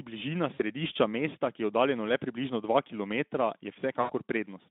bližina središča mesta, ki je oddaljeno le približno dva kilometra, je vsekakor prednost.